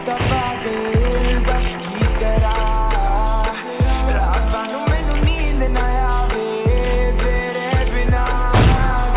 ਦਿੱਤਾ ਪਾਗਲ ਦੱਸ ਕੀ ਤੇਰਾ ਰਾਤਾਂ ਨੂੰ ਮੈਨੂੰ ਨੀਂਦ ਨਾ ਆਵੇ ਤੇਰੇ ਬਿਨਾ